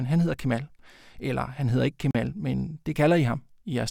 han hedder Kemal. Eller han hedder ikke Kemal, men det kalder I ham i jeres